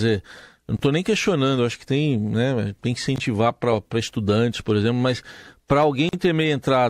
dizer, eu não estou nem questionando, acho que tem, né, tem que incentivar para estudantes, por exemplo, mas para alguém ter meia entrada,